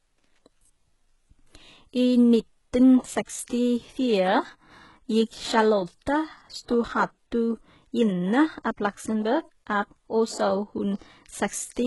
I 1964 gikk Charlotte, storhertuginne av Luxembourg, av, også hun